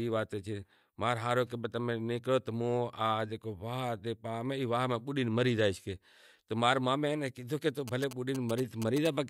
ہاہرے کہیو کہ موں واہ میں کڈے مرے جائیس تو ماں رے مامے کیدہو توں بھلے بڈے مرے جا